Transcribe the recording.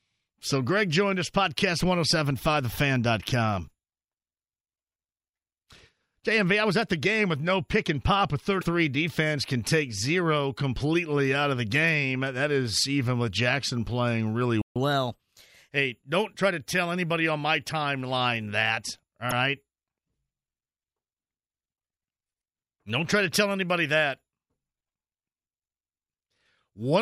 So Greg joined us, podcast1075thefan.com. JMV, I was at the game with no pick and pop with 33. Defense can take zero completely out of the game. That is even with Jackson playing really well. Hey, don't try to tell anybody on my timeline that, all right? Don't try to tell anybody that. One